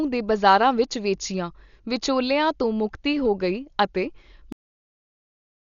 ਦੇ ਬਾਜ਼ਾਰਾਂ ਵਿੱਚ ਵੇਚੀਆਂ, ਵਿਚੋਲਿਆਂ ਤੋਂ ਮੁਕਤੀ ਹੋ ਗਈ ਅਤੇ